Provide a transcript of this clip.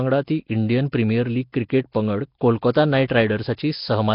वांगडा ती Indian Premier League cricket पंगड कोलकाता नायट रायडर्साची सहमालकीण